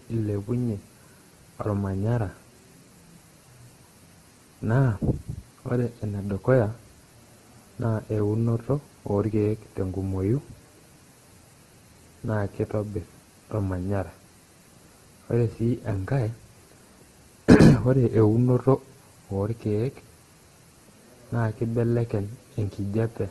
pekilepunye ormanyara naore enedukuya na eunoto orkiek tenkumoyu na kitobir ormanyara ore enkilepunye orkiek na kilepunye enkijape